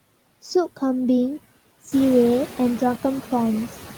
Soup Kambing Sireh and Drunken Prawns